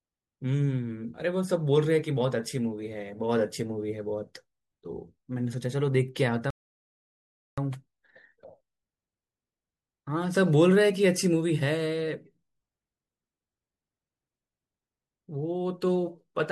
हम्म अरे वो सब बोल रहे हैं कि बहुत अच्छी मूवी है बहुत अच्छी मूवी है बहुत तो मैंने सोचा चलो देख के आता हूँ हाँ सब बोल रहे हैं कि अच्छी मूवी है वो तो पता